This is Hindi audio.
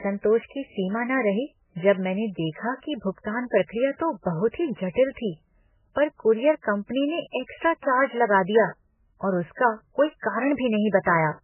असंतोष की सीमा न रही जब मैंने देखा कि भुगतान प्रक्रिया तो बहुत ही जटिल थी, पर कूरियर कंपनी ने एक्स्ट्रा चार्ज लगा दिया और उसका कोई कारण भी नहीं बताया।